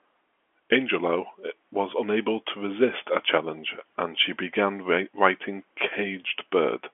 Angelou was unable to resist a challenge, and she began writing Caged Bird.